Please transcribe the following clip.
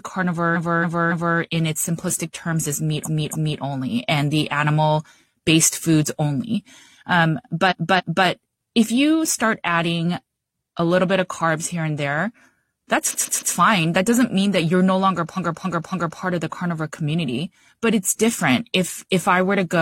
carnivore in its simplistic terms is meat only and the animal based foods only. Um, but if you start adding a little bit of carbs here and there, that's fine. That doesn't mean that you're no longer part of the carnivore community, but it's different. If if I were to